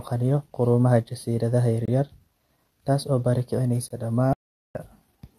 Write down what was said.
uu qariyo quruumaha jasiiradaha yar yar, taas oo barakicinaysa dhammaan